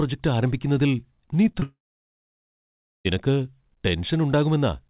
project ആരംഭിക്കുന്നതിൽ നീ നിനക്ക് ടെൻഷൻ ഉണ്ടാകുമെന്നാ